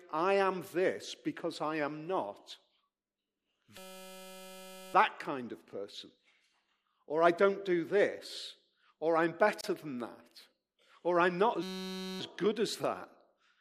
I am this because I am not. That kind of person. Or I don't do this. Or I'm better than that. Or I'm not as good as that.